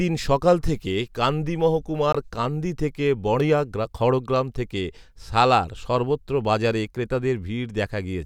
দিন সকাল থেকে কান্দি মহকুমার কান্দি থেকে বড়ঞা, খড়গ্রাম থেকে সালার সর্বত্রই বাজারে ক্রেতাদের ভিড় দেখা গিয়েছে